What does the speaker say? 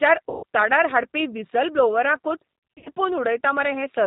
उक्ताडार हाडपी व्हिसलब्लोवरांकूच चेंपून उडयता मरे हें